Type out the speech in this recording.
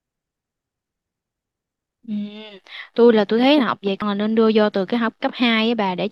Ừ. Tôi là tôi thấy là học về dân là nên đưa vô từ cái học cấp 2 á bà để